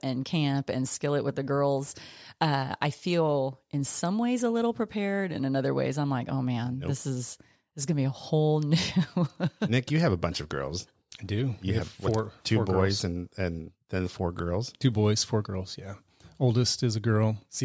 and camp and skillet with the girls, uh, I feel in some ways a little prepared, and in other ways, I'm like, oh man, nope. this is. This is gonna be a whole new. Nick, you have a bunch of girls. I do. You have, have, four, what, two four boys girls. and and then four girls. Two boys, four girls. Yeah, oldest is a girl,